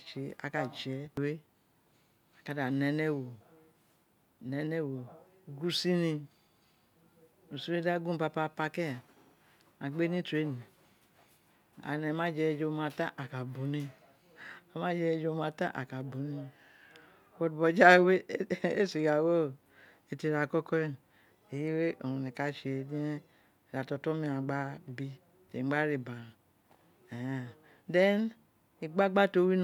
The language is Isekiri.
da ne ni ewo gun usin ni usin we da gin aghan gbe ni training and ene ma jeje je o mataa aka bu ni o ma jejejeje o ka tan aka bu ni but boto jawe ee sin gha were mi ti iea koko agiwe wun ene ka tse ira ti oton mi ghan gba bi temi gba re abo aghan e than igbagba ti o wino